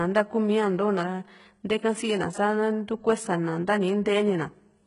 ntakú mia nto´na ra ntéka sii na sá ntu kuesa ná ntáni ntée ná